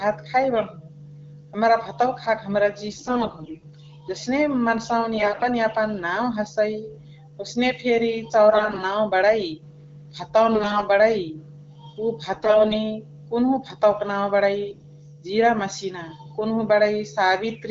खाइ बणहु । हमरा भातवा खाके जिसहु, जनसे मन्सावानी यापन यापन नाउ हसइ ओसने फेरी चौरानी नाउ बणै । भातवान नाउ बणै उव भातवानी कुनुहु भातवा क नाउ बणै जिरा मसिना कुनुहु बणै साबित्री